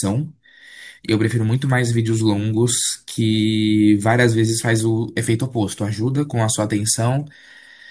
Eu prefiro muito mais vídeos longos, que várias vezes faz o efeito oposto, ajuda com a sua atenção